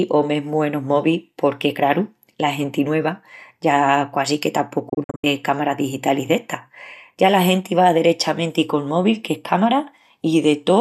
o mesmu enos mobis porque craru, la genti nueva, ya quasi que tapocu no ve cámaras digitalis d'estas. Ya la genti va derechamenti col mobi qu'es cámara i de tó